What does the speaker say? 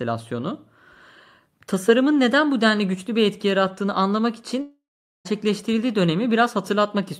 enstelasyonu. Tasarımın neden bu denli güçlü bir etki yarattığını anlamak için gerçekleştirildiği dönemi biraz hatırlatmak